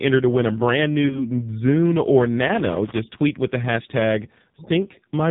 to enter to win a brand new Zune or Nano, just tweet with the hashtag